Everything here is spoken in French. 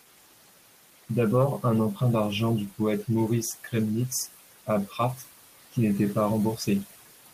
D’abord un emprunt d’argent du poète Maurice Gremnitz à Prath, qui n’était pas remboursé.